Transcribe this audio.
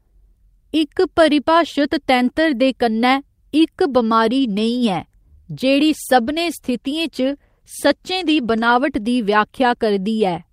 इक परिभाशत तैंतर दे कन्नै इक बमारी नेईं ऐ जेह्‌‌ड़ी सभनें स्थितियें च सच्चें दी बनावट दी व्याख्या करदी ऐ।